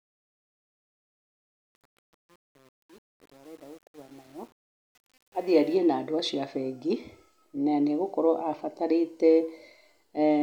kĩbandĩ, ndĩmwĩre athiĩ bengi, ĩrĩa arenda gũkua nayo, athiĩ arie na andũ acio a bengi, na nĩ agũkorwo abatarĩte